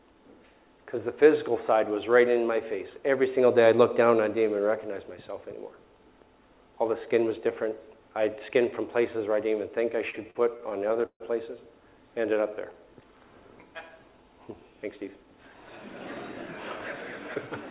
Because the physical side was right in my face. Every single day I looked down and I didn't even recognize myself anymore. All the skin was different. I had skin from places where I didn't even think I should put on other places. Ended up there. Thanks, Steve.